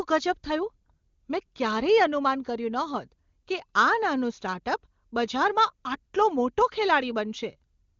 ગઝબ થયું! મેં ક્યારેય અનુમાન કર્યું ન હોત કે આ નાનું સ્ટાર્ટઅપ બજારમાં આટલો મોટો ખેલાડી બનશે.